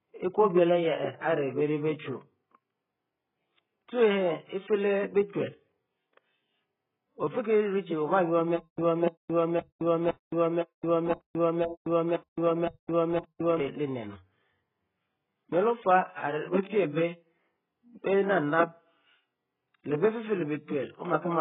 ikw oble iwu hieh ari bie chie ute hieh ifieh, bieutele, fikieh rue chie ma yurro miel rie oninu miel ofieh ibie pieh ibeh, inap-napbie lehbie fieh-fieh lebietule oma